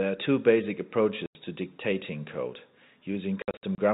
There are two basic approaches to dictating code: using custom